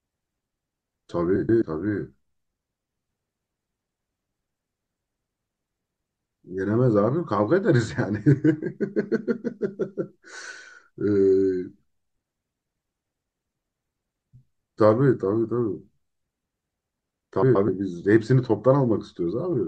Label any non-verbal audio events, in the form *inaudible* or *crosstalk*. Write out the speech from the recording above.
Tabii tabii. Yenemez abi kavga ederiz yani. *laughs* Ee, tabii tabii tabii. Tabii biz hepsini toptan almak istiyoruz abi.